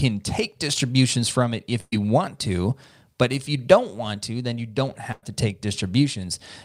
can take distributions from it if you want to, but if you don't want to, then you don't have to take distributions.